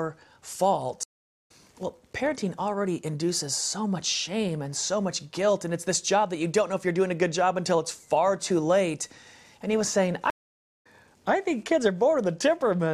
fault. Well, parenting already induces so much shame and so much guilt, and it's this job that you don't know if you're doing a good job until it's far too late. And he was saying, I think kids are born with a temperament.